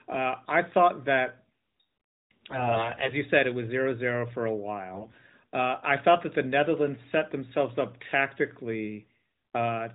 Uh, I thought that, uh, as you said, it was zero zero for a while. Uh, I thought that the Netherlands set themselves up tactically uh,